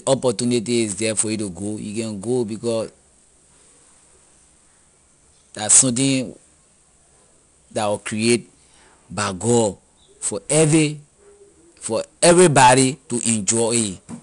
opportunity is the for you to go you can go because la something la was create by god for every for everybody to enjoy it